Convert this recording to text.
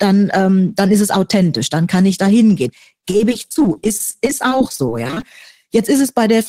dann, ähm, dann ist es authentisch, dann kann ich da hingehen. Gebe ich zu, ist, ist auch so, ja. Jetzt ist es bei der